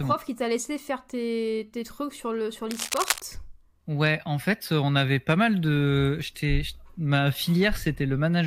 prof qui t'a laissé faire tes, trucs sur le sur sport Ouais, en fait, on avait pas mal de. Ma filière, c'était le management